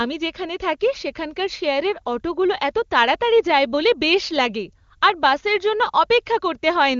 আমি যেখানে থাকি সেখানকার শেয়ারের অটোগুলো এত তাড়াতাড়ি যায় বলে বেশ লাগে, আর বাসের জন্য অপেক্ষা করতে হয়